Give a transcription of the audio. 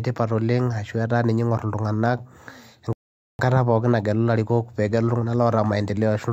tipat oleng enkataa pookin nigirae aayauu